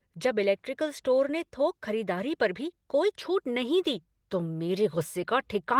जब electrical store ने थोक ख़रीदारी पर भी कोई छूट नहीं दी तो मेरे गुस्से का ठिकाना